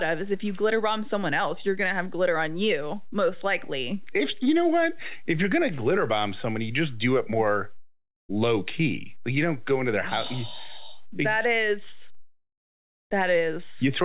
of is if you glitter bomb someone else, you're gonna have glitter on you, most likely. If you know what, if you're gonna glitter bomb someone, you just do it more low key. Like you don't go into their house. You, that is, that is. You throw